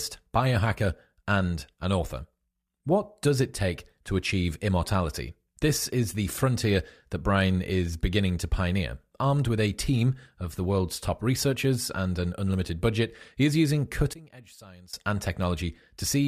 biohacker, and an author. What does it take to achieve immortality? This is the frontier that Bryan is beginning to pioneer. Armed with a team of the world's top researchers and an unlimited budget, he is using cutting edge science and technology to see